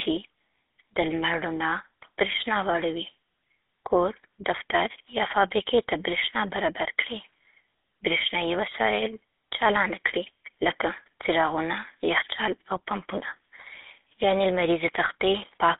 چې: د لمر رڼا په برېښنا واړوي. کور، دفتر یا فابریکه ته برېښنا برابر کړي. برېښنايي وسایل چالان کړي، لکه څراغونه، یخچال او پمپونه. یعنې، لمریزې تختې پاکه